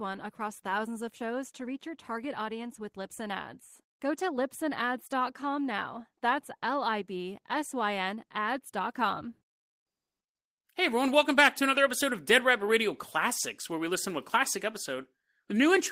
one across thousands of shows to reach your target audience with Libsyn Ads. Go to libsynads.com now. That's L I B S Y N ads.com. Hey everyone, welcome back to another episode of Dead Rabbit Radio Classics, where we listen to a classic episode the new intro,